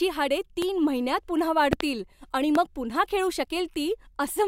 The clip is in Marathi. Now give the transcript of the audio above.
हाडे तीन महिन्यांत पुन्हा वाढतील आणि मग पुन्हा खेळू शकेल ती असं